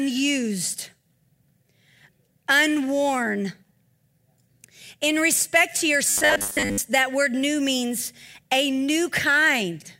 unused, unworn, in respect to your substance, that word new means a new kind.